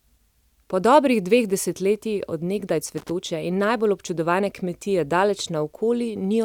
Po dobrih dveh desetletjih od nekdaj cvetoče in najbolj občudovane kmetije daleč naokoli ni